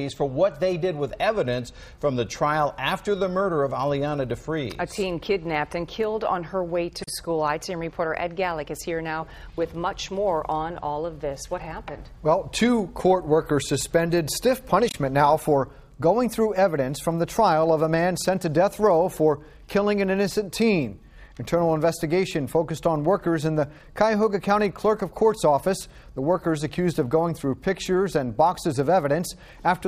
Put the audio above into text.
for what they did with evidence from the trial after the murder of Alianna DeFreeze. A teen kidnapped and killed on her way to school. I team reporter Ed Gallek is here now with much more on all of this. What happened? Well, two court workers suspended stiff punishment now for going through evidence from the trial of a man sent to death row for killing an innocent teen. Internal investigation focused on workers in the Cuyahoga County Clerk of Court's office. The workers accused of going through pictures and boxes of evidence after